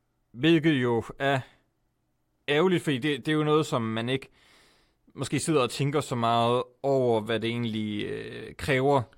hvilket jo er ærgerligt, fordi det, det er jo noget, som man ikke måske sidder og tænker så meget over, hvad det egentlig øh, kræver